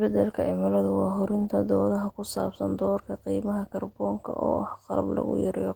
Isbeddelka cimiladu waa hurinta doodaha ku saabsan doorka qiimaha kaarboonka oo ah qalab lagu yareeyo